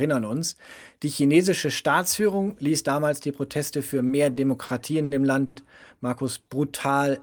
erinnern uns, die chinesische Staatsführung ließ damals die Proteste für mehr Demokratie in dem Land, Markus, brutal